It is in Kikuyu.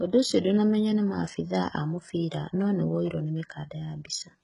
Ũndu ũcio ndũnamenywo nĩ maabĩthaa a mũbĩra no nĩ woĩrwo ni mĩkanda ya mbica